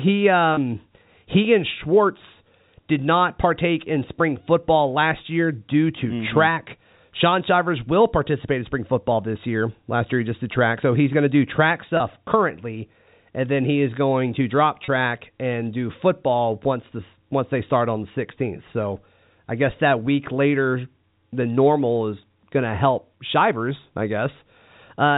he um, he and Schwartz did not partake in spring football last year due to mm-hmm. track. Shaun Shivers will participate in spring football this year. Last year he just did track, so he's going to do track stuff currently, and then he is going to drop track and do football once this once they start on the 16th. So I guess that week later than normal is going to help Shivers, I guess. Uh,